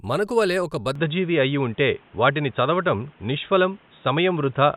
మనకు వలె ఒక బధ్ధజీవి అయిఉంటే వాటిని చదవడం నిష్ఫలం సమయం వృధా